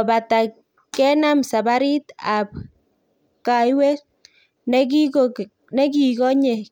kinam saparit ab kaiwet ne kikonye